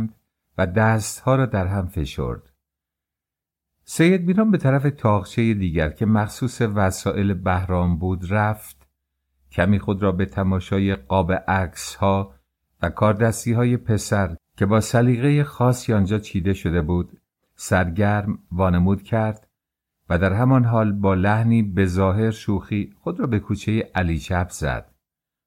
و دستها را در هم فشرد سید میران به طرف تاغچه دیگر که مخصوص وسایل بهرام بود رفت کمی خود را به تماشای قاب عکس ها و کاردستی های پسر که با سلیقه خاصی آنجا چیده شده بود سرگرم وانمود کرد و در همان حال با لحنی به ظاهر شوخی خود را به کوچه علی چپ زد